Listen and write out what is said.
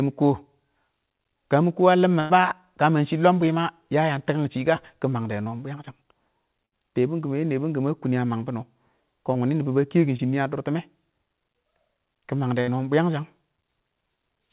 mɪ kɪɪn kə mɪ kʊ a limmɪn ba kə shɪ lob bwɪm ma ya yang tikɪɪng shɪkə mang dɔ nɔ iɪng bwɪɪnyang shang teebron kɪmryɛ nɛe bʊn kɪmɪ a kʊn a mang bu nɔ kɔn wɪɪn nɪbs ba kɛkɪm shɪn nɪ a dʊr tɪmɪ kɪ mang dɔ nɔ iɪng bwɪɪnyang shang